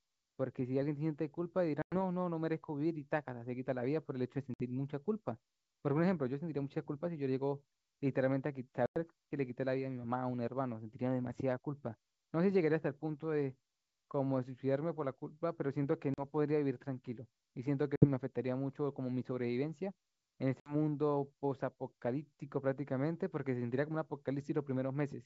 porque si alguien siente culpa dirá, no, no, no merezco vivir y tácata, se quita la vida por el hecho de sentir mucha culpa. Por un ejemplo, yo sentiría mucha culpa si yo llego literalmente a qui- saber que le quité la vida a mi mamá, a un hermano, sentiría demasiada culpa. No sé si llegaría hasta el punto de como de suicidarme por la culpa, pero siento que no podría vivir tranquilo y siento que me afectaría mucho como mi sobrevivencia en ese mundo posapocalíptico prácticamente, porque se sentiría como un apocalipsis los primeros meses.